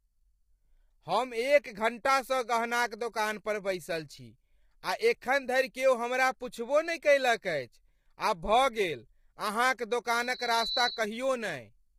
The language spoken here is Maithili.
हम एक घंटासँ गहना क दोकान पर बैसल छी आ एखन धरि क्यौ हमरा पुछबो नहि कयलक अछि, आब भ गेल अहाँ क दोकान क रास्ता कहियो ने ।